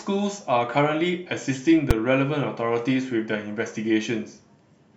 schools are currently assisting the relevant authorities with their investigations